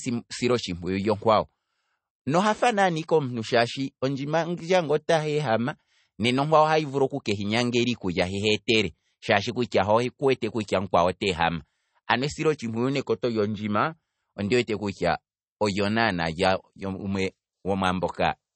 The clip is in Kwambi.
silo tshimpuyu lyongwawo, no hafa naana ike omuntu shaashi ondjima ngeenge otahi ehama, nena onkwawo ohahi vulu ku kehi nyangela iikulya hi heetele, shaashi kutya he okuwete kutya mukwawo oteehama, ano esilo tshimpuyu nekoto lyondjima, ondi wete kutya olyo naana lya lyogumwe lyomwamboka